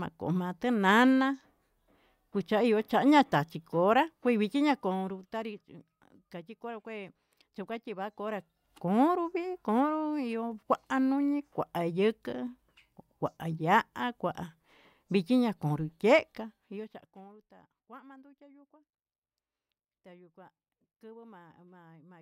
mate koma'a tenana kuchañio tachí konrá kui chiña'a konró tanri kuachi kua kué, chivachi va'a konra koyo'o nguí konro yuu kua anuli kua yukuu kua ya'a kua viki na'a konro yeka, yo'o chakonro ta'a kuan mandukia yuu kua tayuu kuan kuyuu ma'a ma'a